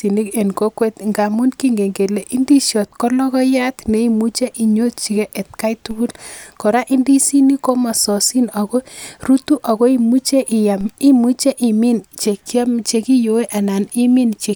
ndisinik en kokwet ngamun kingen kele ndisiot ko logoiyat neimuche inyorchigee atkai tugul kora ndisinik komososin rutu ako imuche iam imuche imin chekiyoe anan imin